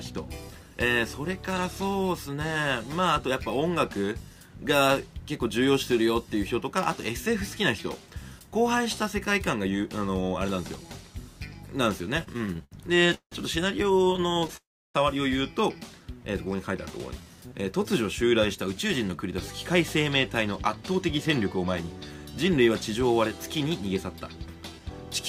人、えー、それからそうですねまああとやっぱ音楽が結構重要視するよっていう人とかあと SF 好きな人荒廃した世界観が言う、あのー、あれなんですよ。なんですよね。うん。で、ちょっとシナリオの触りを言うと、えー、ここに書いてあるところに、えー、突如襲来した宇宙人の繰り出す機械生命体の圧倒的戦力を前に、人類は地上を追われ月に逃げ去った。地